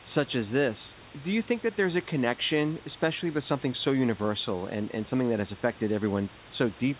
such as this. Do you think that there's a connection, especially with something so universal and, and something that has affected everyone so